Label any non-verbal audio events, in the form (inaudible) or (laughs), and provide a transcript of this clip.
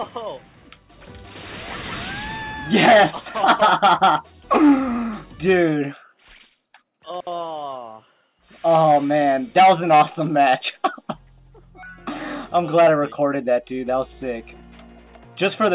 No! Yes! Oh. (laughs) Dude. Oh. Oh man, that was an awesome match. (laughs) I'm glad I recorded that, dude. That was sick. Just for the